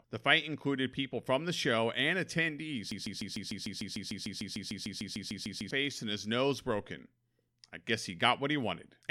The fight included people from the show and attendees face and his nose broken. I guess he got what he wanted.